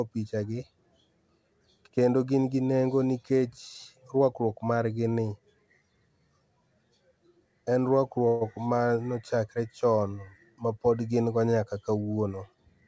pichagi. Kendo gin gi nengo nikech rwakruok margi ni, en rwakruok mane ochakre chon mapod gin godo nyaka kawuono